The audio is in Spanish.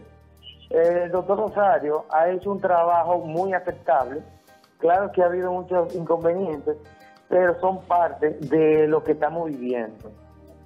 Eh, el doctor Rosario ha hecho un trabajo muy aceptable. Claro que ha habido muchos inconvenientes, pero son parte de lo que estamos viviendo.